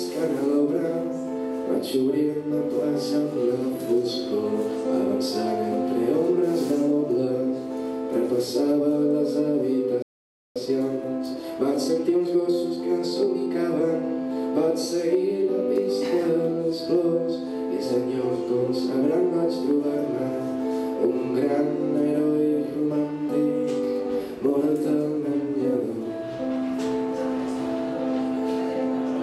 gossos que s'ubicaven van seguir la pista de les flors i senyors sabran vaig trobar-me un gran heroi